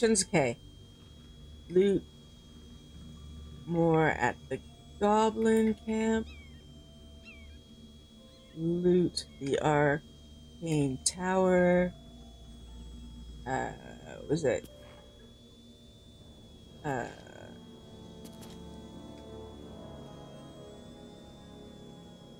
options? Okay. Loot more at the goblin camp. Loot the arcane tower. Uh, was it? Uh,